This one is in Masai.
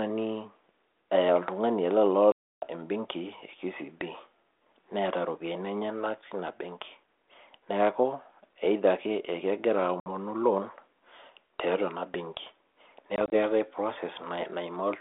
oltung'ani, oltung'ani ele loota ebenki e KCB, neeta ropiyiani enyanak tina benki. Neeku, either ake ekegira aomonu lon tiatua ena benki. Neeku keeta process naimaa